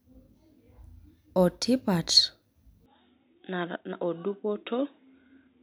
otipat ,odupoto